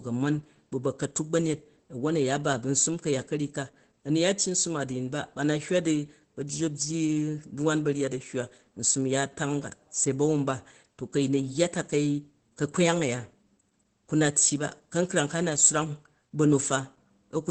a̱ mon bu̱ ba̱katuk ba̱nyet won a̱ ya ba bu̱ nsam ka̱yat ka̱ryyi ka a̱nu ya tyyi nsam a du̱yin ba ba na hywa di ba̱jju a̱ byyi duwan ba̱ryat a̱ hywa di nsum ya a̱tang ba se bei a̱wumba, to ka a̱yin a̱ yya takai ka̱kpyang a̱ ya ku na tyyi ba, ka̱nkrang ka a̱ na srwang ba nu fa a̱ ku